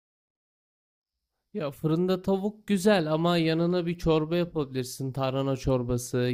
Ya fırında tavuk güzel ama yanına bir çorba yapabilirsin. Tarhana çorbası